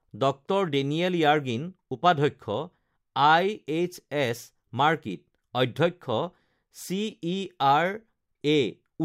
ডঃ Daniel Yergin উপাধ্যক্ষ, IHS Markit, অধ্যক্ষ, CERA